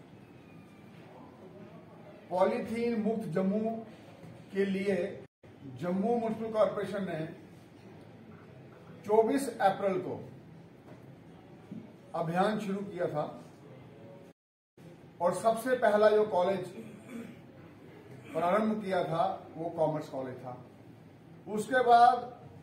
polythene मुक्त जम्मू के लिए जम्मू मुंसिपल कॉरपोरेशन ने 24 अप्रैल को अभियान शुरू किया था और सबसे पहला जो कॉलेज प्रारंभ किया था वो कॉमर्स कॉलेज था उसके